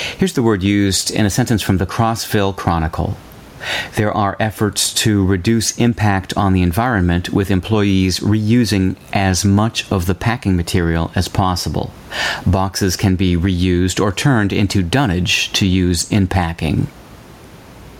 Here's the word used in a sentence from the Crossville Chronicle. There are efforts to reduce impact on the environment with employees reusing as much of the packing material as possible. Boxes can be reused or turned into dunnage to use in packing.